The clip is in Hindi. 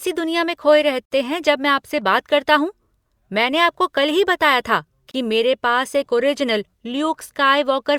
सी दुनिया में खोए रहते हैं जब मैं आप से बात करता हूँ। मैंने आपको कल ही बताया था कि मेरे पास एक ओरिजिनल ल्यूक स्काईवॉकर